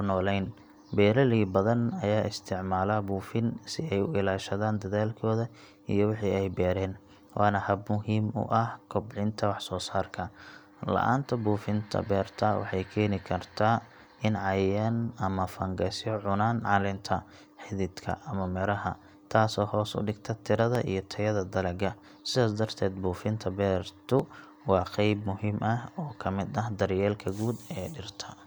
noolayn. Beeraley badan ayaa isticmaala buufin si ay u ilaashadaan dadaalkooda iyo wixii ay beereen, waana hab muhiim u ah kobcinta wax-soosaarka. La’aanta buufinta beerta waxay keeni kartaa in cayayaan ama fangasyo cunaan caleenta, xididka, ama midhaha, taasoo hoos u dhigta tirada iyo tayada dalagga. Sidaas darteed, buufinta beertu waa qayb muhiim ah oo ka mid ah daryeelka guud ee dhirta.